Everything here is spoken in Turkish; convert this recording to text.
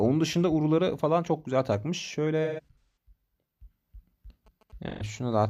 onun dışında uruları falan çok güzel takmış. Şöyle yani şuna da